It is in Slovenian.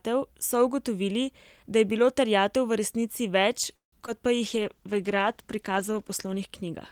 so ugotovili, da je bilo terjatev v resnici več, kot pa jih je Vegrad prikazal v poslovnih knjigah.